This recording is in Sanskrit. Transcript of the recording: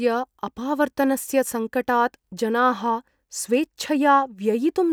अपावर्त्तनस्य सङ्कटात् जनाः स्वेच्छया व्ययितुं